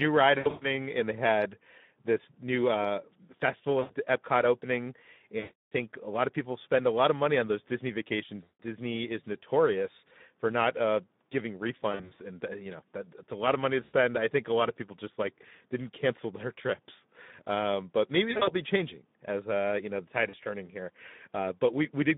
new ride opening and they had this new uh, festival the Epcot opening, and think a lot of people spend a lot of money on those Disney vacations, Disney is notorious for not uh, giving refunds, and th- you know that, that's a lot of money to spend. I think a lot of people just like didn't cancel their trips, um, but maybe that'll be changing as uh, you know the tide is turning here. Uh, but we we did